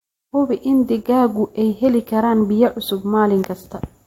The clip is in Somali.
Hubi in digaaggu ay heli karaan biyo cusub maalin kasta.